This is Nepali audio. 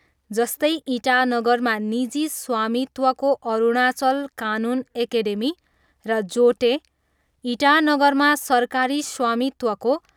जस्तै, इटानगरमा निजी स्वामित्वको अरुणाचल कानुन एकेडेमी र जोटे, इटानगरमा सरकारी स्वामित्वको